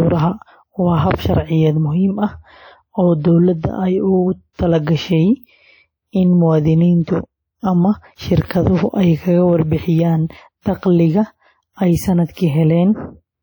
waa hab sharciyeed muhiim ah oo dowladda ay ugu talagashay in muwaadiniintu ama shirkaduhu ay kaga warbixiyaan dakhliga ay sannadkii heleen,